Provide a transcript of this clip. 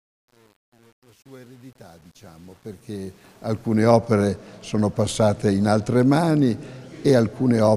le, le, la sua eredità, diciamo, perché alcune opere sono passate in altre mani e alcune